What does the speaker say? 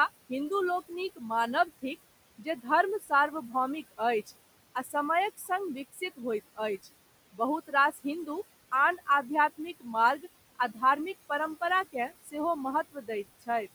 हिन्दूलोकनिक मानब थिक, जे धर्म सार्वभौमिक अछि, आ समयक सङ्ग विकसित होइत अछि, बहुत रास हिन्दू आन आध्यात्मिक मार्ग आ धार्मिक परम्पराकेँ, सेहो महत्त्व दैत छथि।